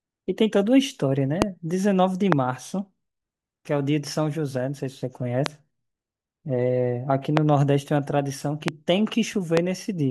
e tem toda uma história, né? dezenove de março. que é o dia de São José, não sei se você conhece. É, aqui no Nordeste tem uma tradição que tem que chover nesse dia.